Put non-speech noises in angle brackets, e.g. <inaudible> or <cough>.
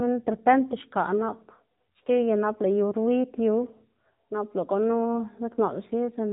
minn terpente xkaꞌ nap xki y nap lëꞌ yu ruid yu, <noise> nap lëꞌ gunu <unintelligible> xki sinda